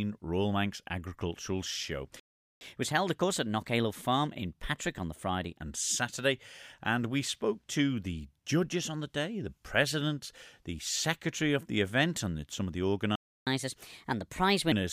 Royal Manx Agricultural Show. It was held, of course, at Knockaloe Farm in Patrick on the Friday and Saturday. And we spoke to the judges on the day, the president, the secretary of the event, and some of the organisers, and the prize winners